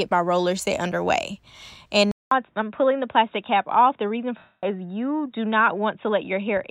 get my roller set underway. And now I'm pulling the plastic cap off. The reason for is you do not want to let your hair